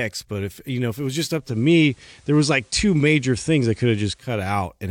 But if you know, if it was just up to me, there was like two major things I could have just cut out and